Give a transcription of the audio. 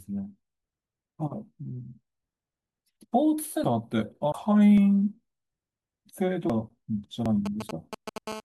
すね。はい。うんスポーツセターって、あ会員制とかじゃないんですか